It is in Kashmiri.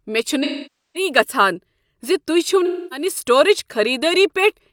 مےٚ چُھنہٕ گژھان ز تہۍ چھو سٹور چہ خریدٲری پیٹھ